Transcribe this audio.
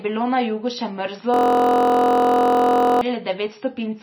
bilo na jugu še mrzlo namerili devet stopinj